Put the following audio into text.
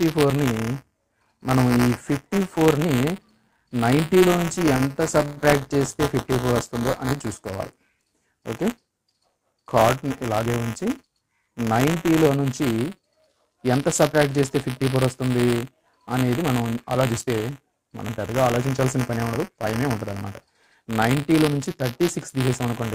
ఫోర్ని మనం ఈ ఫిఫ్టీ ఫోర్ని నైంటీలో నుంచి ఎంత సబ్ట్రాక్ట్ చేస్తే ఫిఫ్టీ ఫోర్ వస్తుందో అనేది చూసుకోవాలి ఓకే కాట్ని ఇలాగే ఉంచి నైంటీలో నుంచి ఎంత సబ్ట్రాక్ట్ చేస్తే ఫిఫ్టీ ఫోర్ వస్తుంది అనేది మనం ఆలోచిస్తే మనం పెద్దగా ఆలోచించాల్సిన పని ఉండదు పైనే ఉంటుంది అనమాట నైంటీలో నుంచి థర్టీ సిక్స్ తీసేసాం అనుకోండి